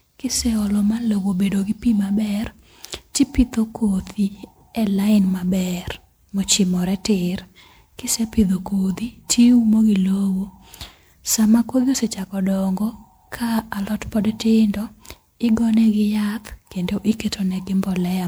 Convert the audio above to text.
,kiseolo malowo obedo gi pi maber. tipidho kodhi e lain maber mochimore tir. Kisepidho kodhi, tiumo gi lowo. Sama koro osechako dongo ka alot pod tindo, igonegi yath kendo iketo negi mbolea